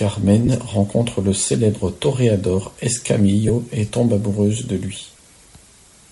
Carmen rencontre le célèbre toréador Escamillo et tombe amoureuse de lui.